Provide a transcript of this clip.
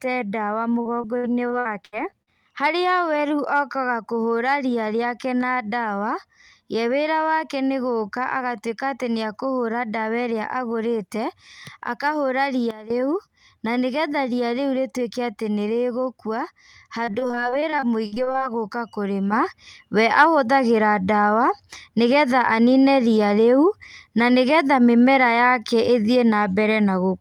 ndawa mũgongoinĩ wake, harĩa we rĩu okaga kũhũra ria rĩake na ndawa, we wĩra wake nĩgũka agatuĩka atĩ nĩakũhũra ndawa ĩrĩa agũrĩte, akahũra ria rĩu, na nĩgetha ria rĩu rĩtuĩke atĩ nĩrĩgũkua, handũ wa wĩra mũingĩ wa gũka kũrĩma, we ahũthagĩra ndawa, nĩgetha anine ria rĩũ, na nĩgetha mĩmera yake ĩthiĩ nambere na gũkũra.